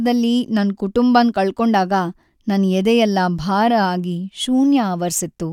ನನ್ ಕುಟುಂಬನ್ ಕಳ್ಕೊಂಡಾಗ ನಂಗ್‌ ಎದೆಯೆಲ್ಲ ಭಾರ ಆಗಿ ಶೂನ್ಯ ಆವರ್ಸಿತ್ತು.